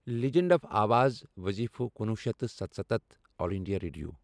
Legend of آواز وٕظیٖفہٕ کنُوُہ شتھ تہٕ ستَسَتتھ آل انٛڈیا ریڈیو۔